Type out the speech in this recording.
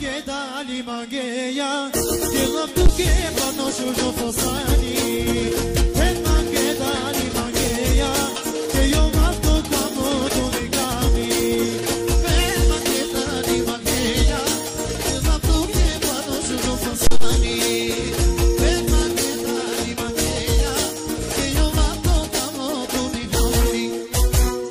É Mangeya, you que to give, but no shoes, não for signing.